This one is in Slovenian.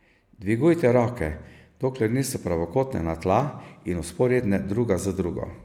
Dvigujte roke, dokler niso pravokotne na tla in vzporedne druga z drugo.